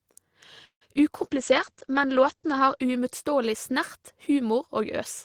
Ukomplisert, men låtene har uimotståelig snert, humor og øs.